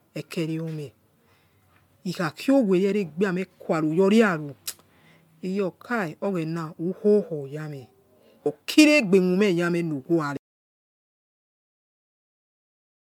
eke riomeh ikhakiowere eregbia meh quaror yowi aror iyor kai oghe na ukhokhoyameh okiregbemumeh norkuarewor